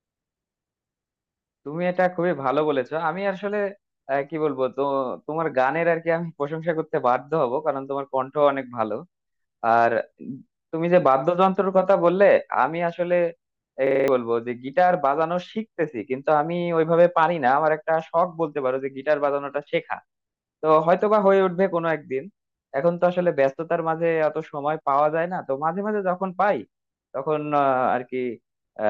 তুমি এটা খুবই ভালো বলেছো আমি আসলে আহ, কি বলবো তো তোমার গানের আর কি আমি প্রশংসা করতে বাধ্য হব কারণ তোমার কণ্ঠ অনেক ভালো আর তুমি যে বাদ্যযন্ত্রের কথা বললে আমি আসলে আহ, বলবো যে গিটার বাজানো শিখতেছি কিন্তু আমি ওইভাবে পারি না আমার একটা শখ বলতে পারো যে গিটার বাজানোটা শেখা তো হয়তো বা হয়ে উঠবে কোনো একদিন এখন তো আসলে ব্যস্ততার মাঝে অত সময় পাওয়া যায় না তো মাঝে মাঝে যখন পাই তখন আহ, আর কি আহ,